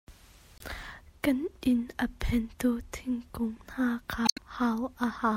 Kan inn a phengtu thingkung hna kha hau an hau.